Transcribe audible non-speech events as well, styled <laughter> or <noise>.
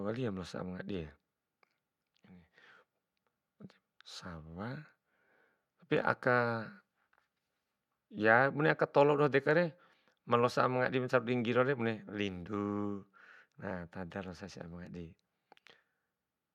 wali ya ma losa amangadi ya, sawa <unintelligible> tapi aka, ya bune aka tolo dekare, ma losa amangadi di macaru dinggilo, bune lindu, na tadara losa sia ama ngadi,